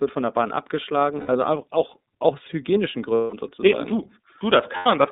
wird von der Bahn abgeschlagen, also auch, auch aus hygienischen Gründen sozusagen. Nee, du, du, das kann man, das